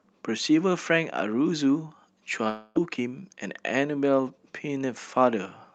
Percival Frank Aroozoo Chua Soo Khim and Annabel Pennefather